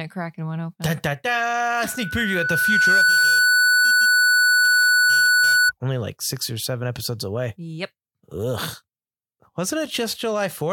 at cracking one open. Da, da, da! Sneak preview at the future episode. Which is holy crap. Only like six or seven episodes away. Yep. Ugh. Wasn't it just July 4th?